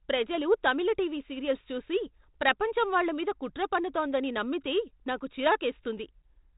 ప్రజలు Tamil TV serials చూసి, ప్రపంచం వాళ్ళ మీద కుట్ర పన్నుతోందని నమ్మితే నాకు చిరాకేస్తుంది.